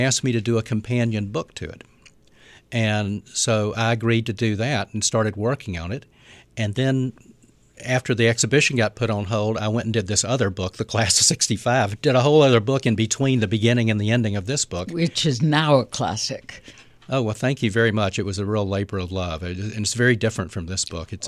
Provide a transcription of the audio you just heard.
asked me to do a companion book to it. And so I agreed to do that and started working on it. And then after the exhibition got put on hold, I went and did this other book, The Class of 65. Did a whole other book in between the beginning and the ending of this book. Which is now a classic. Oh, well, thank you very much. It was a real labor of love. It, and it's very different from this book. It's,